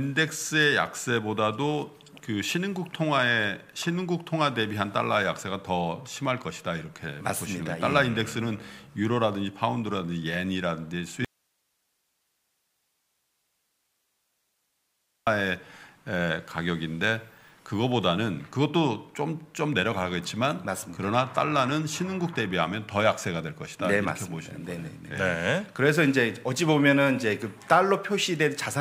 인덱스의 약세보다도 그 신흥국 통화에 신흥국 통화 대비한 달러의 약세가 더 심할 것이다 이렇게 보시는 거예요. 예. 달러 예. 인덱스는 유로라든지 파운드라든지 옌이라든지 스위스 달러의 에, 가격인데 그거보다는 그것도 좀 좀 내려가겠지만 맞습니다. 그러나 달러는 신흥국 대비하면 더 약세가 될 것이다. 네, 이렇게 맞습니다. 보시면 네네 네, 네. 네. 그래서 이제 어찌 보면은 이제 그 달러 표시된